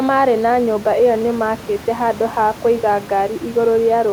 maarĩ na nyũmba ĩyo nĩ maakĩte handũ ha kũiga ngaari igũrũ rĩa